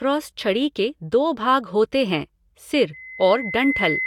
Lacrosse छड़ी के दो भाग होते हैं, सिर और डंठल।